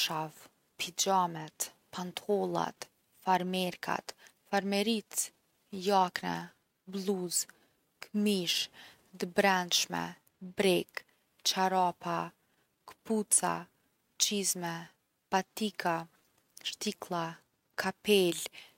pixhamet, pantollat, farmerkat, famericë, jakne, blluzë, kmishë, t’brendshme, brekë, çarapa, kpuca, qizme, patika, shtiklla, kapele,